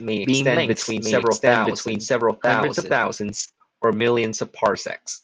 Beam lengths may extend between several thousand, hundreds of thousands or millions of parsecs.